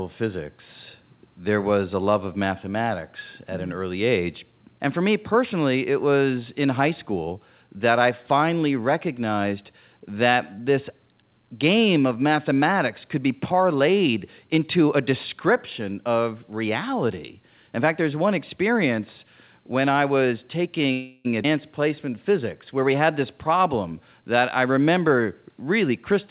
physics there was a love of mathematics at an mm-hmm. early age and for me personally it was in high school that I finally recognized that this game of mathematics could be parlayed into a description of reality. In fact, there's one experience when I was taking advanced placement physics where we had this problem that I remember really crystal